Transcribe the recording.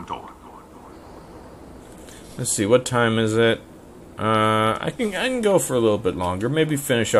told. Let's see, what time is it? Uh, I can I can go for a little bit longer. Maybe finish up